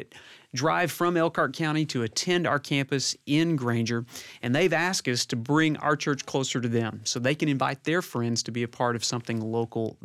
that drive from Elkhart County to attend our campus in Granger, and they've asked us to bring our church closer to them so they can invite their friends to be a part of something local